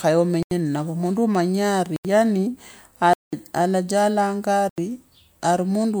omenye navo. mundu omenya ore yaani olajalange ari mundu